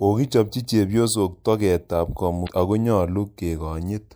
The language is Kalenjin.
Kokichopchi chepyosok toget ap Kamutaindet ako nyalu kekonyit